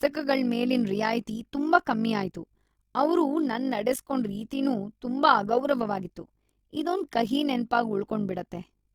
ಪುಸ್ತಕಗಳ್ ಮೇಲಿನ್ ರಿಯಾಯ್ತಿ ತುಂಬಾ ಕಮ್ಮಿ ಆಯ್ತು.. ಅವ್ರು ‌ನನ್ನ ನಡೆಸ್ಕೊಂಡ್‌ ರೀತಿನೂ ತುಂಬಾ ಅಗೌರವವಾಗಿತ್ತು. ಇದೊಂದ್ ಕಹಿ ನೆನಪಾಗ್‌ ಉಳ್ಕೊಂಡ್ಬಿಡತ್ತೆ..